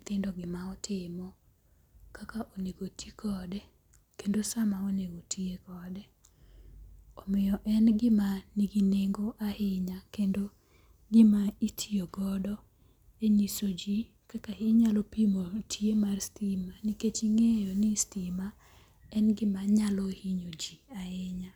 nyithindo gima otimo, kaka onego ti kode, kendo sa ma onego tiye kode. Omiyo en gima nigi nengo ahinya kendo gima itiyogodo e nyiso ji kaka inyalo pimo tie mar sitima nikech ing'eyo ni sitima en gima nyalo hinyo ji ahinya.